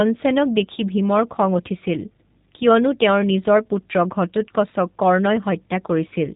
বনসেনক দেখি ভীমৰ খং উঠিছিল কিয়নো তেওঁৰ নিজৰ পুত্ৰ ঘটোৎকচক কৰ্ণই হত্যা কৰিছিল।